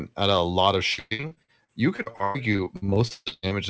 at a lot of shooting you could argue most of the damage